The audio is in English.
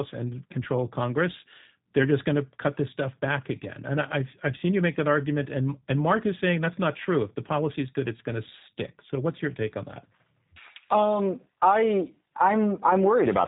and control Congress, they're just going to cut this stuff back again. And I, have I've seen you make that argument, and and Mark is saying that's not true. If the policy is good, it's going to stick. So what's your take on that? Um, I I'm I'm worried about